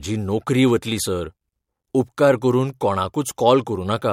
नोकरी वतली, सर . उपकार करून कोणाकूच कॉल करुनाका